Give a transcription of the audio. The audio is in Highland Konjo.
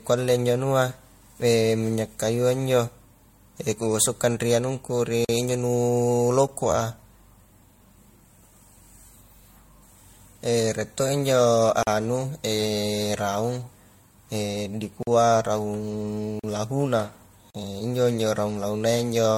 kualle injo anua, minyak kayua injo kugosokkan ri anungku, ri injo nu lokkoa rie to injo anu raung dikua raung lahuna, injo-injo raung lahunna iya injo,